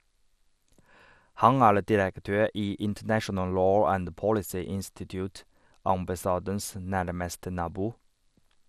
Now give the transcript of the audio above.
Han er direktør i "International law and policy institute", ambassadens nærmeste nabo.